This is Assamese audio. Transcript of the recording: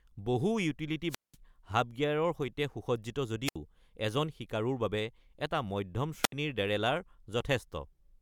বহু ইউটিলিটি হাব গিয়াৰৰ সৈতে সুসজ্জিত যদিও এজন শিকাৰুৰ বাবে এটা মধ্যম শ্ৰেণীৰ ডেৰেলাৰ যথেষ্ট।